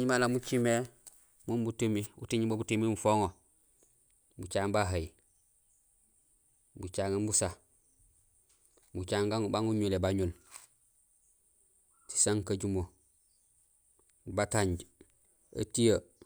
maan nak mucimé uting mo butumi bufoŋo: bucaŋéén bahay, bucaŋéén busa, bucaŋéén ban guñulé bañul, sisankajumo, batanj, étiyee.